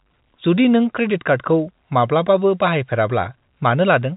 जुदि नों क्रेडिट कार्डखौ माब्लाबाबो बाहायफेराब्ला मानो लादों?